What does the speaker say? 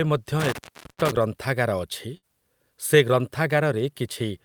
ମଧ୍ୟ ଗ୍ରନ୍ଥାଗାର ଅଛି । ସେ ଗ୍ରନ୍ଥାଗାରରେ କିଛି